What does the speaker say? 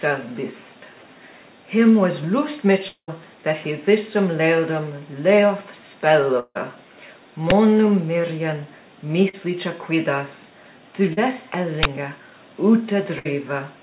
list. Him was lust mitchell, that he thisum leodum, Leoth spelloda, Monum mirian, mislicha quidas, Thules ellinga, Uta driva,